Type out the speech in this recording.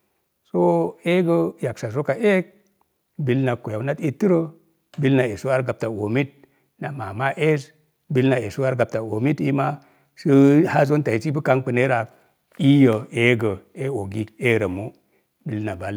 Soo eego, yaksazoka eek, bil na kweu nat ittərə, bil na esu ar gapta oomit na eez, bil na esu ar gapta oomit iimaa, sə haa zonta ipu kan, gbəneerə ak, ii'yə eego, e ogi eeromu, bil na